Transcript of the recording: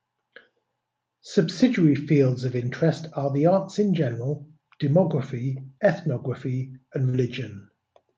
Subsidiary fields of interest are the arts in general, demography, ethnography and religion.